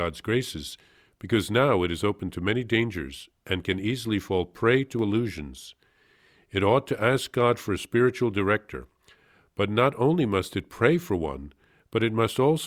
God's graces, because now it is open to many dangers and can easily fall prey to illusions. It ought to ask God for a spiritual director, but not only must it pray for one, but it must also